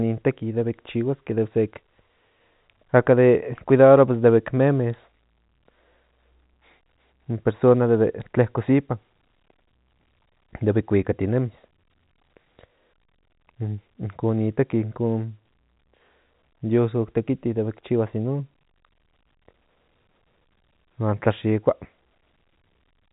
ni teki debe chihuaske aka de kuidaroa debe montaske in persona debe klekos inihuan debe kuikatinemis ikon ni tekil ikon yo shotekiti huan